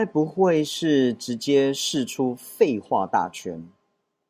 不是會直接釋出廢話大全